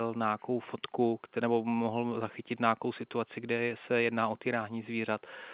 nějakou fotku, které, nebo mohl zachytit nějakou situaci, kde se jedná o týrání zvířat,